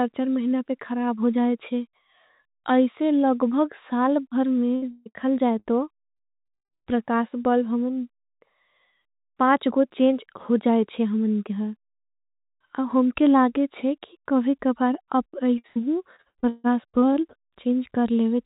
चार महिना पे खराब हो जाये छे ऐसे लगबख। साल भर में देखल जाये तो परकास बल्ब हमार पाँच को। चेंज हो जाये छे हमार घर हमके लागे छे कभी कभार आप। ऐसे हूँ परकास बल्ब चेंज कर लेवे